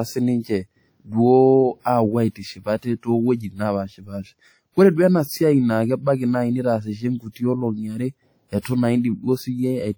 sininche duo apuo aitiship ate towuejiting napashipasha. Kore duo enasiai na kebaki nai nitaasishe nkuti olong'i are, itu naa idip duo siyie